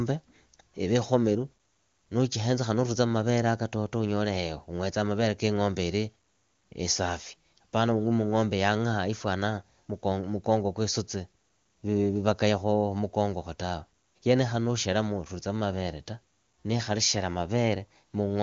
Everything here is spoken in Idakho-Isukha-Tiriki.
ive ikhomeru, nuuchihenza khali nuurulitsamu mavereaka unyole ung'wetsa mbele kiing'ombe ili isafi. Apana ung'wi muung'ombe yang'aha ifuana mukongo kwiisutsi vivakaya khumukongoukhu tawe, yenyeyo khali nuusheramu urutsamu mbele ta, niikhali shera mavere muung'ombe